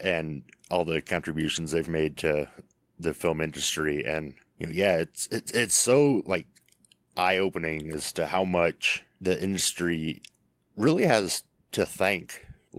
and all the contributions they've made to the film industry and you know, yeah, it's it's it's so like eye opening as to how much the industry really has to thank